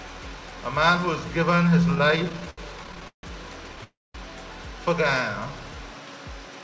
A man who has given his life for Guyana